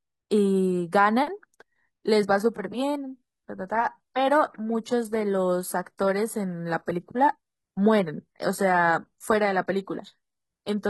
y ganan, les va súper bien, ta, ta, ta, pero muchos de los actores en la película mueren, o sea, fuera de la película. Entonces